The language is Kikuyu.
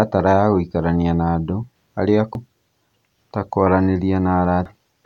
mĩtaratara ya gũikarania na andũ arĩa akũrũ, ta kwaranĩria na arata